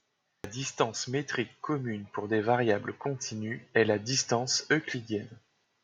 distance métrique commune pour des variables continues est la distance euclidienne.